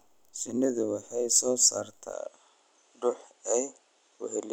Shinnidu waxay soo saartaa dhux ay weheliso